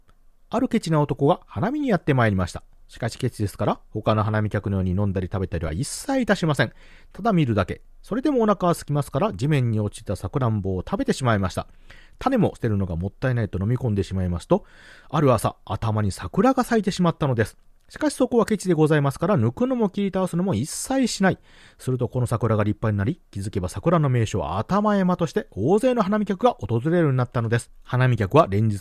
あるケチな男が花見にやってまいりました。しかしケチですから、他の花見客のように飲んだり食べたりは一切いたしません。ただ見るだけ。それでもお腹は空きますから、地面に落ちたさくらんぼを食べてしまいました。種も捨てるのがもったいないと飲み込んでしまいますと、ある朝、頭に桜が咲いてしまったのです。しかしそこはケチでございますから、抜くのも切り倒すのも一切しない。するとこの桜が立派になり、気づけば桜の名所は頭山として大勢の花見客が訪れるようになったのです。花見客は連日